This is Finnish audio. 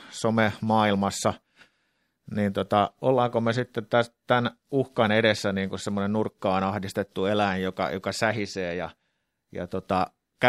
somemaailmassa, niin tota, ollaanko me sitten tämän uhkan edessä niin kuin semmoinen nurkkaan ahdistettu eläin, joka, joka sähisee ja, ja tota,